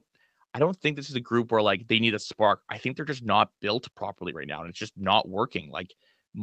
I don't think this is a group where like they need a spark. I think they're just not built properly right now, and it's just not working. Like